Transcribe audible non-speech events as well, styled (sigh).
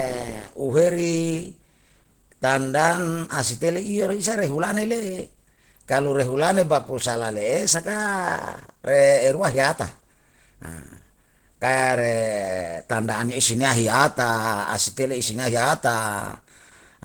uheri tandan asitele iyorisa lehulane le, kalu rehulane baku salah le'e saka re erua heata. Kaya re tandanya isunya ahiyata asitele isinya ahiyata (hesitation)